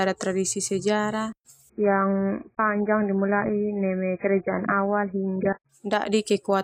tradisi sejarah yang panjang dimulai neme kerajaan awal hingga dadi kekuatan